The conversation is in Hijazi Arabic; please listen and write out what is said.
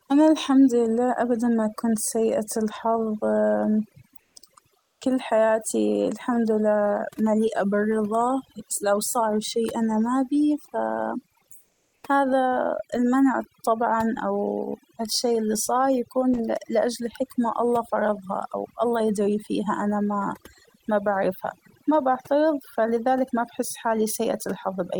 أنا الحمد لله ابدا ما كنت أبداً سيئة الحظ ، كل حياتى الحمد لله مليئة بالرضا ، بس لو صار شى أنا ما أبى فهذا المنع طبعاَ أو هذا الشى اللى صار بيكون لأجل حكمة الله فرضها ، الله يدرى فيها أنا ما بعرفها ، أنا ما بعترض فلذلك ما بحس حالى سيئة الحظ بأى